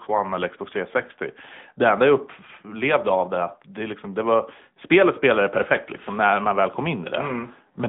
One eller Xbox 360. Det enda jag upplevde av det, att det, liksom, det var, spelet spelade perfekt liksom, när man väl kom in i det. Mm. Men